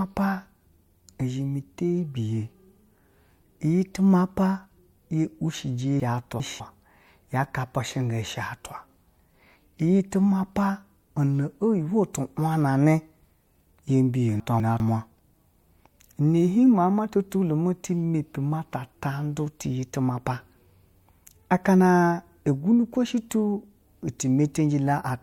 timapa i zhime tebiye, iyi tima pa we ishije eshi atwa ya kapi shigan ɛshɛ atwa, iyi timapa no oyibwo iti wanana, yee biyono atwamwo ɛna hiin ma, ma tatinhulo ma timepi ma ti tan ti iyi timapa, aka na oguniko shitu ɛti meteji ati